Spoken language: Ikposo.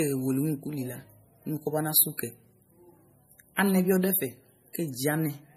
kɛwele ʋnʋkʋni la ʋnʋkʋ ɔbanasʋ kɛ anɛbi ɔdʋ ɛfɛ kɛ edzi anɛ